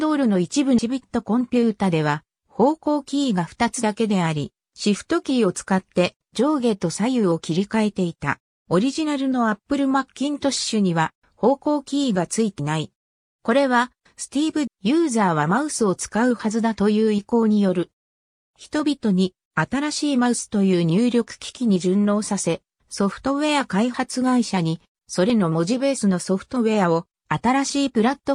ドールの一部の8ビットコンピュータでは、方向キーが2つだけであり、シフトキーを使って上下と左右を切り替えていた。オリジナルの Apple Macintosh には方向キーがついてない。これはスティーブ・ユーザーはマウスを使うはずだという意向による。人々に新しいマウスという入力機器に順応させ、ソフトウェア開発会社に、それ前の文字ベースのソフトウェアを新しいプラット